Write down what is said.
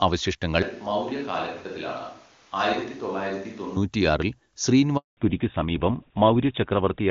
അവശിഷ്ടങ്ങൾ മൗര്യ കാലഘട്ടത്തിലാണ്, ആയിരത്തി തൊള്ളായിരത്തി തൊണ്ണൂറ്റിയാറിൽ ശ്രീനിവാസ്പുരിക്ക് സമീപം മൗര്യ ചക്രവർത്തിയായ